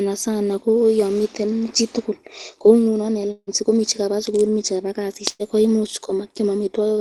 sanasana ko yon miten chitukul kou eng lanchi chekokaba sukul, kasisyek koimuch komakyam amitwokik